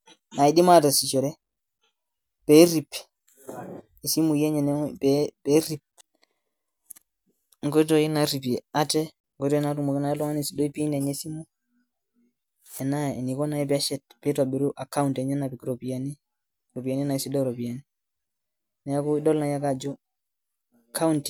naji mataasiahore perip isimui enye perit nkoitoi naripie ate nkoitoi natumoki oltungani atoripie pin esimu enaa eniko Peshet neaku idol ake ajo kaunti